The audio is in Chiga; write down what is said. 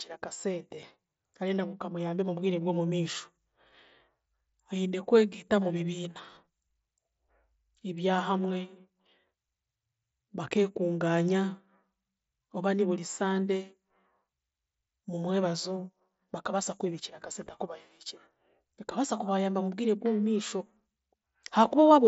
akasete, arenda ngu kamuyambe mu bwire bwomumiisho, aine kwegiita mubibiina, ebyahamwe, bakeekungaanya, oba ni buri Sande mumwebazo, bakabaasa kwebiikira akasente aku baayebiikira kakabaasa kubayamba mubwire bwomumiisho, haakuba waaba